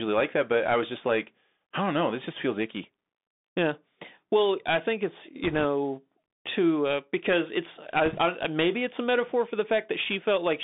usually like that, but I was just like I don't know. This just feels icky. Yeah. Well, I think it's you know to uh, because it's I, I, maybe it's a metaphor for the fact that she felt like